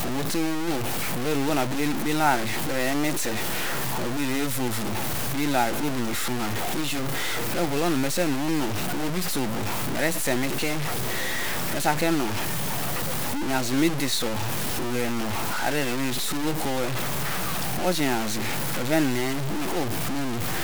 nyaze me dehe so oghere no wero wo ugho ko we we je nya ze ma ve ne ye